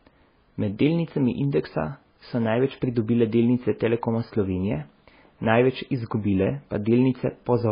Med delnicami indeksa so največ pridobile delnice Telekoma Slovenije, največ izgubile pa delnice